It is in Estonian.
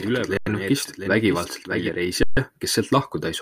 ülebroneeritud lennukist vägivaldselt välja reisija, kes sealt lahkuda ei